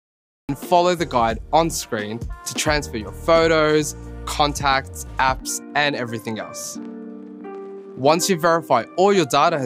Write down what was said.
other and follow the guide on screen to transfer your photos, contacts, apps, and everything else. Once you verify all your data has